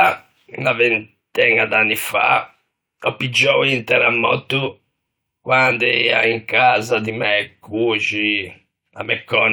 unna vinteña de anni fa, ò piggiou un tæremòtto quande ea in casa di mæ coxi à Mecònexi.